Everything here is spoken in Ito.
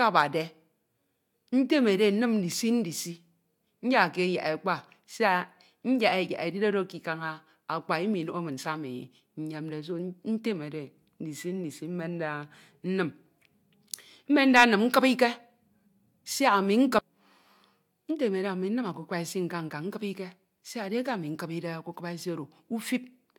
nkabade, ntemede nnim ndisi ndisi, nyakke e yak ekpa siak nyak e yak edide do ke ikañ akpa iminoho min se ami nyemde. Ntemede e ndisi ndisi mmen nnim, mmen nda nnim mkibike siak ami mkibi, ntemede ami nnim ukukibi esi oro nkañ nkañ nkibike siak edieke ami mkibide okukibi esi oro, ufip